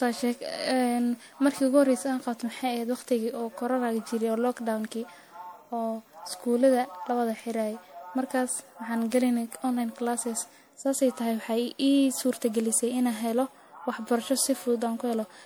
xasuustaa,,een marki ugu horeysa aan qabtay maxaay eheed waqtigi coronaga jiray oo lockdownki iskulada lawada xiraaye markaas waxaan galeyne online classes saas aay tahay waxaa i surta galisey inaan helo wax barasho si fudud aan kuhelo.